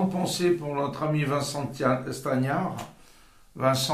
pensée pour notre ami Vincent Stagnard. Vincent,